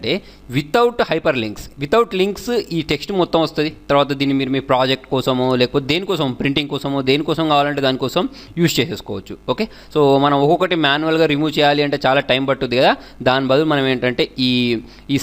without hyper links without links ఈ text మొత్తం వస్తుంది తర్వాత దీన్ని మీరు మీ ప్రాజెక్ట్ కోసమో లేకపోతే దేనికోసం ప్రింటింగ్ కోసమో దేనికోసం కావాలంటే దానికోసం యూజ్ చేసేసుకోవచ్చు ఓకే సో మనం ఒక్కొక్కటి మాన్యువల్గా రిమూవ్ చేయాలి అంటే చాలా టైం పట్టుద్ది కదా దాని బదులు మనం ఏంటంటే ఈ ఈ